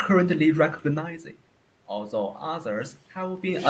currently recognized, although others have been